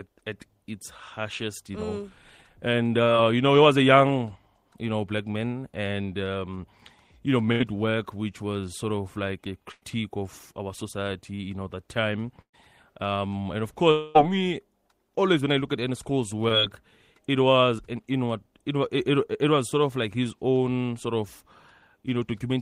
at its harshest you mm. know and uh, you know he was a young you know black man and um, you know made work which was sort of like a critique of our society you know that time um, and of course for me always when i look at Cole's work it was an inward it was it, it, it was sort of like his own sort of you know documenting